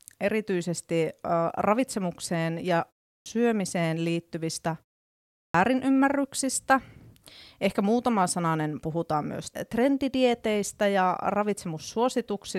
erityisesti äh, ravitsemukseen ja syömiseen liittyvistä – väärinymmärryksistä. Ehkä muutama sananen puhutaan myös trendidieteistä ja ravitsemussuosituksista,